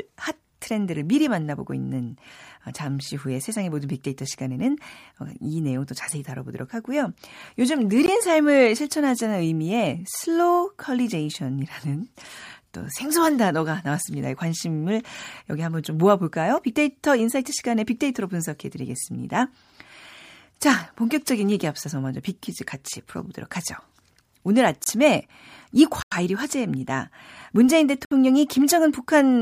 핫 트렌드를 미리 만나보고 있는 어, 잠시 후에 세상의 모든 빅데이터 시간에는 어, 이 내용도 자세히 다뤄보도록 하고요. 요즘 느린 삶을 실천하자는 의미의 슬로우 컬리제이션이라는 또 생소한 단어가 나왔습니다. 관심을 여기 한번 좀 모아볼까요? 빅데이터 인사이트 시간에 빅데이터로 분석해드리겠습니다. 자, 본격적인 얘기 앞서서 먼저 빅퀴즈 같이 풀어보도록 하죠. 오늘 아침에 이 과일이 화제입니다. 문재인 대통령이 김정은 북한